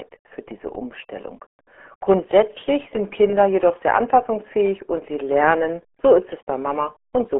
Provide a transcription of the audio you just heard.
für diese Umstellung. Grundsätzlich sind Kinder jedoch sehr anpassungsfähig und sie lernen, so ist es bei Mama und so